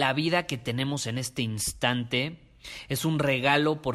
vida que tenemos en este instante es un regalo porque